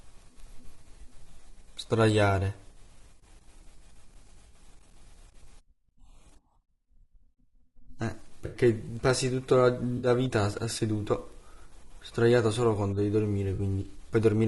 sdraiare. Eh, perché passi tutta la, la vita a- a seduto, sdraiato solo quando devi dormire, quindi puoi dormire